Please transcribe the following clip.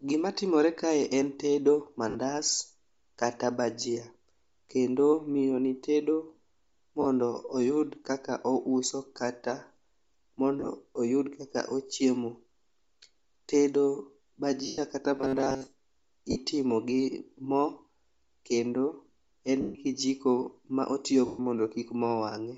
Gima timore kae en tedo mandas kata bajia kendo miyo ni tedo mondo oyud kaka ouso kata mondo oyud kaka ochiemo. Tedo bajia kata mandas itimo gi moo, kendo en kijiko motiyo mondo kik moo wang'e.